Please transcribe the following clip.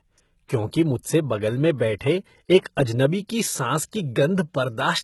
क्योंकि मुझसे बगल में बैठे एक अजनबी की सांस की गंध बर्दाश्त